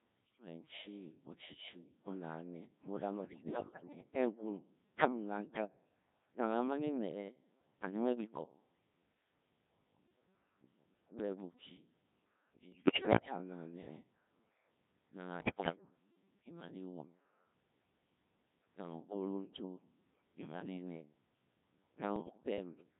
me chi o-chi chi onet a’néé nue o-da máa ekim a’nēē, e-ku kim kantak nang a’man e-néé a’ninge bikōō bē bukyi bē chi-a|ca-ne a’néé nang atam bimān ewhom, nang okoroncho bi wan a’néé nang o’kem’